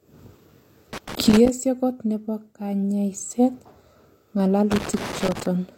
Kiesio kot nebo kanyaiset ngalalutik choton